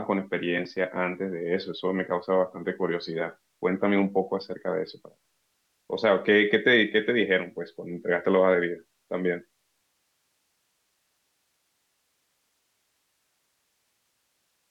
con experiencia antes de eso. Eso me causa bastante curiosidad. Cuéntame un poco acerca de eso. O sea, ¿qué, qué te, qué te dijeron, pues, cuando entregaste la hoja de vida también?